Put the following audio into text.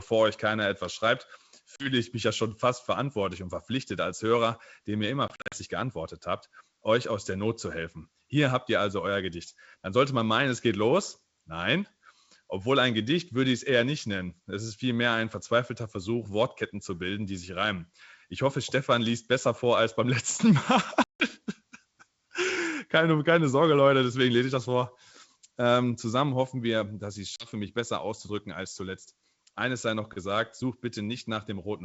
bevor euch keiner etwas schreibt, fühle ich mich ja schon fast verantwortlich und verpflichtet als Hörer, dem ihr immer fleißig geantwortet habt, euch aus der Not zu helfen. Hier habt ihr also euer Gedicht. Dann sollte man meinen, es geht los. Nein. Obwohl ein Gedicht würde ich es eher nicht nennen. Es ist vielmehr ein verzweifelter Versuch, Wortketten zu bilden, die sich reimen. Ich hoffe, Stefan liest besser vor als beim letzten Mal. keine, keine Sorge, Leute, deswegen lese ich das vor. Ähm, zusammen hoffen wir, dass ich es schaffe, mich besser auszudrücken als zuletzt. Eines sei noch gesagt, sucht bitte nicht nach dem roten